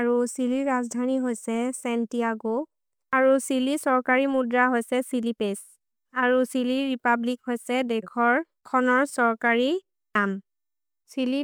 अरो सिलिस् रज्धनि होसे सन्तिअगो। अरो सिलिस् सर्करि मुद्र होसे सिलिपेस्। अरो सिलिस् रेपुब्लिक् होसे देखोर् खनोर् सर्करि तम्। सिलिस्